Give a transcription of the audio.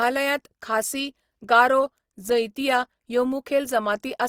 मेघालयांत खासी, गारो, जैंतिया ह्यो मुखेल जमाती